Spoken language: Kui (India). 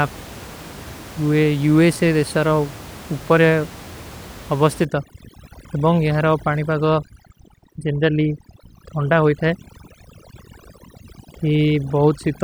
ଵେ ଯୂଏସେ ଦେଶାରାଓ ଉପରେ ଅବସ୍ତିତା। ଏବଂଗ ଯହାଁ ପାଣିପା କା ଜେଂଜରଲୀ ଧନ୍ଡା ହୋଈ ଥୈ। ଯହାଁ ବହୁତ ଚୀତା